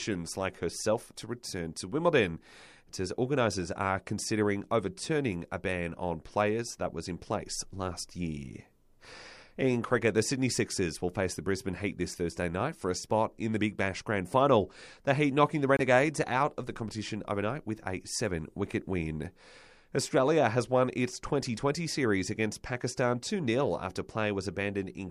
like herself to return to Wimbledon. It says organisers are considering overturning a ban on players that was in place last year. In cricket, the Sydney Sixers will face the Brisbane Heat this Thursday night for a spot in the Big Bash Grand Final. The Heat knocking the Renegades out of the competition overnight with a seven wicket win. Australia has won its 2020 series against Pakistan 2 0 after play was abandoned in